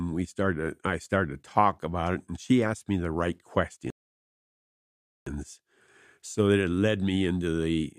we started. I started to talk about it, and she asked me the right questions, so that it led me into the